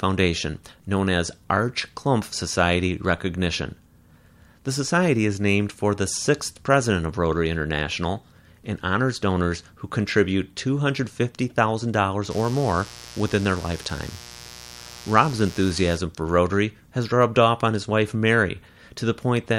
Foundation, known as Arch Klumpf Society recognition. The society is named for the sixth president of Rotary International and honors donors who contribute $250,000 or more within their lifetime. Rob's enthusiasm for Rotary has rubbed off on his wife Mary to the point that